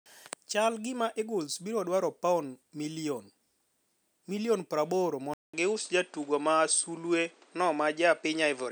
Chal gima Eagles biro dwaro pauni milioni ?80m mondo gi us jatugo ma sulwe no ma ja piny Ivory